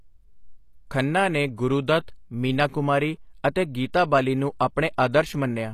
ਖੰਨਾ ਨੇ ਗੁਰੂ ਦੱਤ, ਮੀਨਾ ਕੁਮਾਰੀ ਅਤੇ ਗੀਤਾ ਬਾਲੀ ਨੂੰ ਆਪਣੇ ਆਦਰਸ਼ ਮੰਨਿਆ।